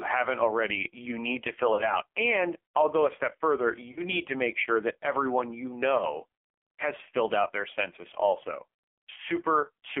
haven't already, you need to fill out. And I'll go a step further. You need to make sure that everyone you know has filled out their census also. Super,